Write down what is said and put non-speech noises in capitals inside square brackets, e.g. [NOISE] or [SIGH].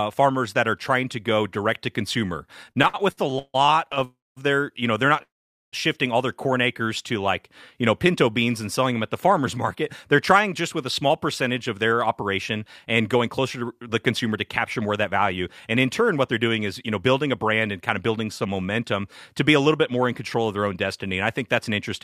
farmers that are trying to go direct to consumer, not with a lot of their, you know, they're not shifting all their corn acres to like you know pinto beans and selling them at the farmers [LAUGHS] market. They're trying just with a small percentage of their operation and going closer to the consumer to capture more of that value. And in turn, what they're doing is you know building a brand and kind of building some momentum to be a little bit more in control of their own destiny. And I think that's an interesting